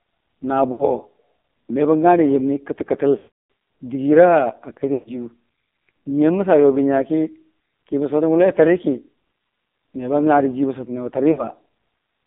nabo mebə ngarə yəmni kətəkətəl dɨgiira kaitan nyuii a məsa yobi nyaki kəbən sotən'wʊlai a tariki meba nga rə jii n'sotəne wa tariyʊ